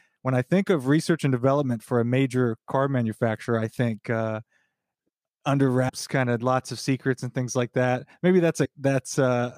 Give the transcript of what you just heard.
when I think of research and development for a major car manufacturer, I think uh, under wraps, kind of lots of secrets and things like that. Maybe that's a that's a, a